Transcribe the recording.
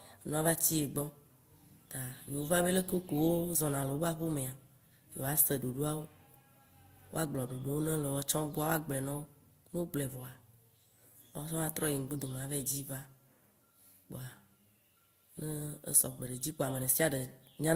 Enua va tsi ye gbɔ, ta yewo va be leke ke wo zɔ̃na le wobe aƒemea, yewo ase ɖoɖoawo, woagblɔ ɖoɖo newo le woawo tsã wo gbɔa, woagblɔe na wo. Ne wo gblɔe vɔa, woawo tsã woa trɔ yi mgbedome ava yi dzi va kpoa ne esɔgbe ɖe edzi kpoa, amesiame nyana